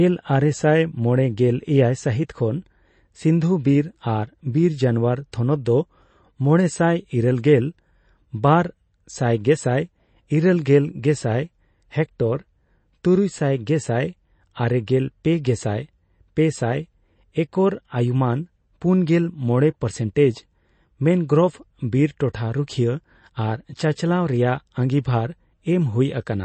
ᱜᱮᱞ ᱟᱨᱮᱥᱟᱭ ᱢᱚᱲᱮᱜᱮᱞᱮᱭᱟᱭ ᱥᱟᱹᱦᱤᱛ ᱠᱷᱚᱱ ᱥᱤᱱᱫᱷᱩ ᱵᱤᱨ ᱟᱨ ᱵᱤᱨᱡᱟᱱᱚᱣᱟᱨ ᱛᱷᱚᱱᱚᱛᱫᱚ ᱢᱚᱲᱮᱥᱟᱭ ᱤᱨᱟᱹᱞ ᱜᱮᱞ ᱵᱟᱨ ᱥᱟᱭᱜᱮᱥᱟᱭ ᱤᱨᱟᱹᱞ ᱜᱮᱞ ᱜᱮᱥᱟᱭ ᱦᱮᱠᱴᱚᱨ,(ᱛᱩᱨᱩᱭ ᱥᱟᱭ ᱜᱮᱥᱟᱭ ᱟᱨᱮᱜᱮᱞ ᱯᱮ ᱜᱮᱥᱟᱭ ᱯᱮᱥᱟᱭ ᱮᱠᱚᱨ, ᱟᱭᱩᱢᱟᱹᱱ ᱯᱩᱱᱜᱮᱞ ᱢᱚᱲᱮ ᱯᱟᱨᱥᱮᱱᱴᱮᱡ ) ᱢᱮᱱᱚᱜᱨᱳᱯᱷᱼᱵᱤᱨ ᱴᱚᱴᱷᱟ ᱨᱩᱠᱷᱤᱭᱟᱹ ᱟᱨ ᱪᱟᱪᱟᱞᱟᱣ ᱨᱮᱭᱟᱜ ᱟᱹᱜᱤᱵᱷᱟᱨ ᱮᱢ ᱦᱩᱭ ᱟᱠᱟᱱᱟ